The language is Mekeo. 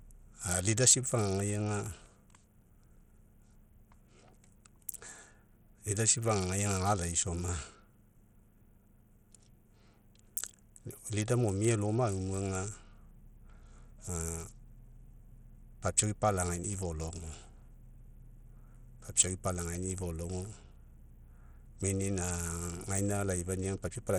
fagagai aga fagagai aga, ga laisa oma. momio loma aumuga, papiau ipalagani'i fologo. Papiau ipalagani'i fologo, gaina laifania, papiau